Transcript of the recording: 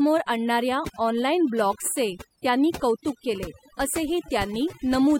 समोर आणणाऱ्या ऑनलाइन ब्लॉग्सचे त्यांनी कौतुक केले, असेही त्यांनी नमूद